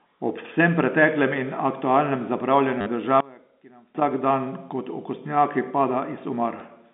Ob vsem preteklem in aktualnem zapravljanju države, ki nam vsak dan kot okostnjaki pada iz omar.